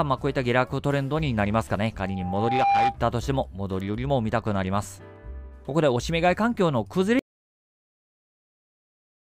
まあ、こういった下落トレンドになりますかね。仮に戻りが入ったとしても、戻りよりも見たくなります。ここでおしめ買い環境の崩